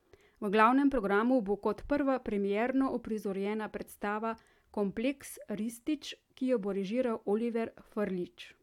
V glavnem programu bo kot prva premierno uprizorjena predstava Kompleks Ristić, ki jo bo režiral Oliver Frljić.